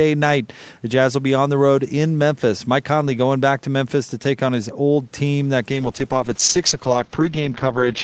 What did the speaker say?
night. The Jazz will be on the road in Memphis. Mike Conley going back to Memphis to take on his old team. That game will tip off at 6 o'clock. Pre-game coverage